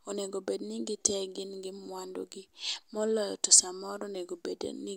onego bed ni gite gin gi mwandu gi moloyo to samoro onego bed ni